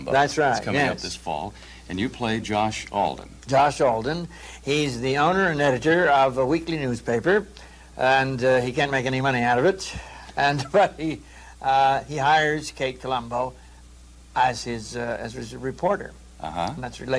That's right. It's coming yes. up this fall and you play Josh Alden. Josh Alden. He's the owner and editor of a weekly newspaper, and uh, he can't make any money out of it. And but he uh, he hires Kate Columbo as his uh, as his reporter. Uh-huh. And that's